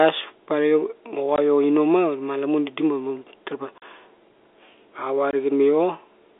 olas <> moxa va io inom ma <> malamu eraba